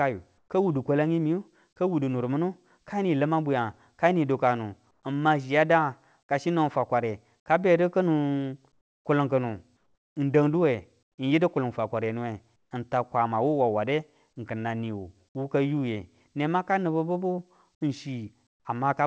ka wudu kwalangimiyu, ka wudu murminu ka ni limang bwiyangu kani dukanu ng ma chiya dq kasino fakware ka bedu kining kuling kinu ng dangduwe ng yidu kulin fakware nuwe ng tan kwamawu wawa de kinanni wu ka yuye, nemang kau nibi bibu ng chi a makabu